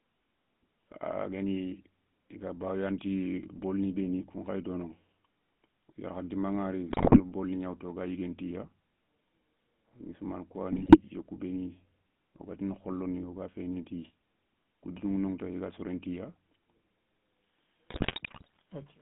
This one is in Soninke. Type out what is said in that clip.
a guéni i ga bawouyana ti bol ni béni kou ya dono, yarkhata dima nganari wona boni gna woutou woga yiguéné tiya, ŋa simana kou yani yokou béni, wo gatini kholoni woga féyindini tiya koudou ni ŋa noŋa tiya wo ga soréné tiya.